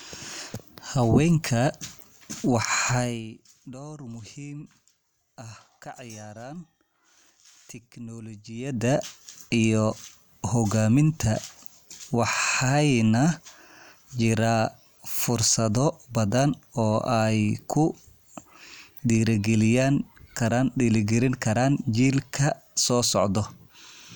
Haweenka waxay door muhiim ah ka ciyaaraan tignoolajiyada iyo hoggaaminta, waxaana jira fursado badan oo ay ku dhiirigelin karaan jiilka soo socda.